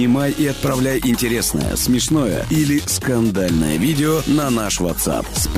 Снимай и отправляй интересное, смешное или скандальное видео на наш WhatsApp.